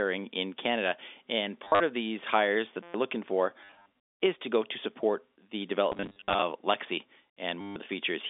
in Canada. And part of these hires that looking for is to go to support the development of Alexa and more of the features